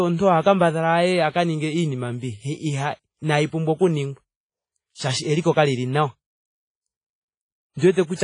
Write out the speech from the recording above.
omuntu oha kambadhala aye a ka ninge iinima mbi inaayi pumbwa oku ningwa shaashi eliko kalili nawa. Ondi wete kutya